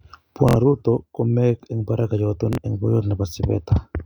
Bwana Ruto ko meek en baraka yoton en boiyot nebo sipeta.